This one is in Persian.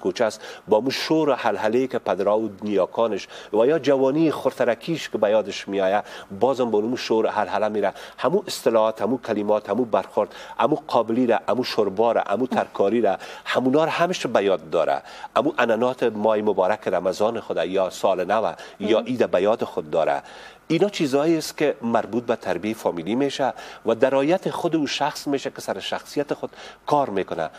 کوچه با مو شور و حلحله که پدرا و نیاکانش و یا جوانی خورترکیش که به یادش میآید بازم با اون شور و حلحله میره همو اصطلاحات همو کلمات همو برخورد همو قابلی را همو شربا را همو ترکاری را همونا را همش به یاد داره همو انانات مای مبارک رمضان خدا یا سال نو یا عید به یاد خود داره اینا چیزهایی است که مربوط به تربیه فامیلی میشه و درایت خود او شخص میشه که سر شخصیت خود کار میکنه